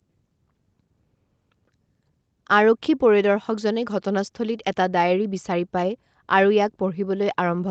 আৰক্ষী পৰিদৰ্শকজনে ঘটনাস্থলীত এটা ডায়েৰী বিচাৰি পায় আৰু ইয়াক পঢ়িবলৈ আৰম্ভ